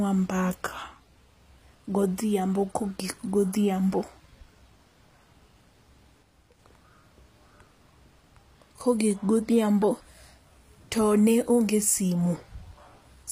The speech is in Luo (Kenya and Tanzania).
mbaka godhiambo kogik godhiambo. Kogik godhiambo to neonge simu,